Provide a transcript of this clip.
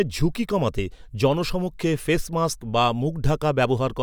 ঝুঁকি কমাতে জনসমক্ষে ফেস মাস্ক বা মুখ ঢাকা ব্যবহার